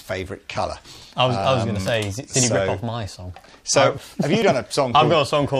favourite colour. I was, I was going to um, say, did he rip off my song? So, have you done a song? I've got a song called